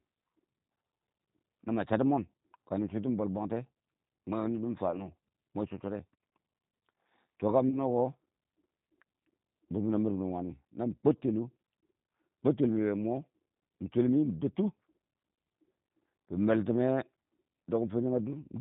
nama choddɔ mɔn kantʊ iɪng shwiti mɪn bwatɛ dini fan ingns mwɛ shɔd shddɛ tɔ kanɪ nɔkɔ bʊttʊ mɪn a mar mɪ wani nami kɔttʊ yɛl wʊ mɪ kɔttu yɛlwʊ bɪ yɔyɛ mɔmi dɛttʊ shwali. mɪ dʊ bɪ malnitimɛ dongʊn fʊnshɛngɛ a dʊr dongin